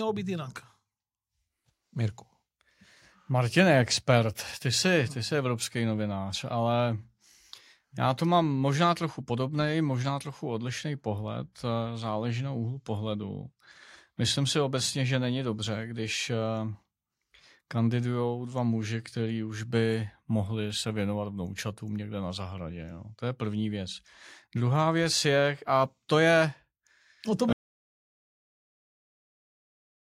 být jinak. Mirku. Martin je expert, ty jsi, ty jsi evropský novinář, ale já to mám možná trochu podobný, možná trochu odlišný pohled, eh, záleží na úhlu pohledu. Myslím si obecně, že není dobře, když eh, kandidují dva muži, kteří už by mohli se věnovat vnoučatům někde na zahradě. Jo. No. To je první věc. Druhá věc je, a to je... O no to by